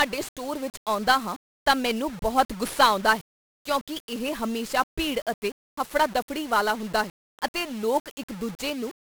ਤੁਹਾਡੇ ਸਟੋਰ ਵਿੱਚ ਆਉਂਦਾ ਹਾਂ ਤਾਂ ਮੈਨੂੰ ਬਹੁਤ ਗੁੱਸਾ ਆਉਂਦਾ ਹੈ ਕਿਉਂਕਿ ਇਹ ਹਮੇਸ਼ਾ ਭੀੜ ਅਤੇ ਹਫੜਾ ਦਫੜੀ ਵਾਲਾ ਹੁੰਦਾ ਹੈ ਅਤੇ ਲੋਕ ਇੱਕ ਦੂਜੇ ਨੂੰ